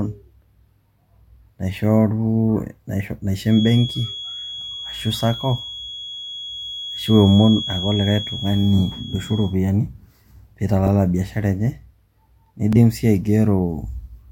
naisho embenki, ashu sacco, ashu eomon ake olikai tung'ani oisho ropiani pee italala biashara enye, niidim sii aigero